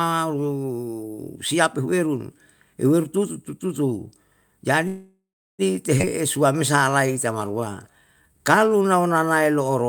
lama u siap ehu eru, ehu eru tusu tutusu jadi tehe'e esuwame saalai sama rua, kalu nau nanae